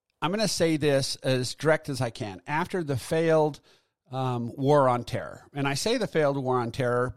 I'm going to say this as direct as I can. After the failed um, war on terror, and I say the failed war on terror